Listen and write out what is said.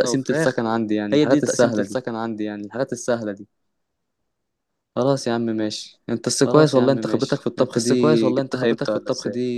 وفراخ و... هي دي تقسيمه السكن عندي يعني الحاجات السهله دي خلاص يا عم ماشي انت بس كويس والله انت خبرتك في الطبخ دي